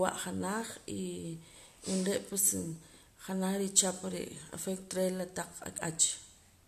riwa'a janaj y umre' pues janaj richapa afecto reh la taq ak'ach